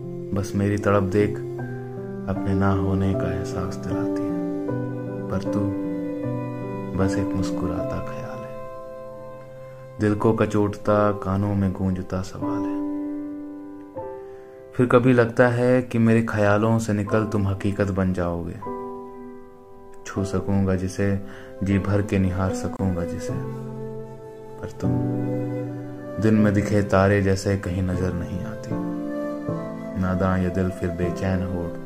बस मेरी तड़प देख अपने ना होने का एहसास दिलाती है पर तू बस एक मुस्कुराता ख्याल है दिल को कचोटता कानों में गूंजता सवाल है फिर कभी लगता है कि मेरे ख्यालों से निकल तुम हकीकत बन जाओगे छू सकूंगा जिसे जी भर के निहार सकूंगा जिसे पर तुम दिन में दिखे तारे जैसे कहीं नजर नहीं आती नादा ये दिल फिर बेचैन हो उठता